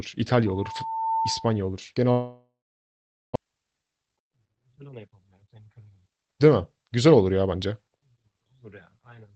olur, İtalya olur, F- İspanya olur. Genel Barcelona yapalım ya. Senin kararın. Değil mi? Güzel olur ya bence. Olur ya. Aynen.